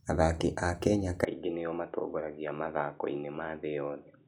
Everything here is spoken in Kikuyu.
Athaki a Kenya kaingĩ nĩo matongoragia mathako-inĩ ma thĩ yothe.